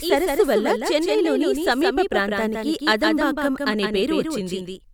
ఈ సరస్సు వల్ల చెన్నైలోని సమీప ప్రాంతానికి అదంబాక్కం అనే పేరు వచ్చింది.